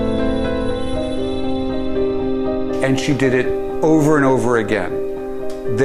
and she did it over and over again.